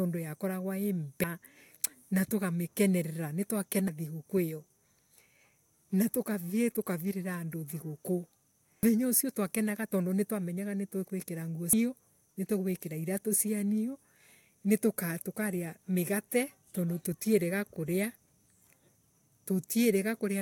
tondu yakorogwa ii mbega Na tukamikenerera. Nitwakenagirira thiguku iyo. Na tukathiie tukavirira andu thiguku. Muthenya ucio twakenaga tondu nitwamenyaga nitugwikira nguo niuu nitugwikira iratu cia niuu nituka Tukaria migate tondu tutierega kuria tutierega kuria